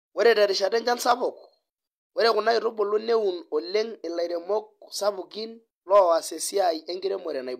Ore tena rishata ( enchan sapuk) ore kuna aitubulu neun oleng ilairemok sapukin loas esiai enkiremorenaiboori.